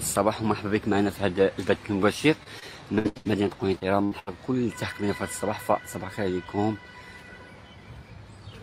الصباح ومرحبا بك معنا في هذا البث المباشر من مدينه قنيطره مرحبا بكل اللي التحق بنا في هذا الصباح فصباح الخير عليكم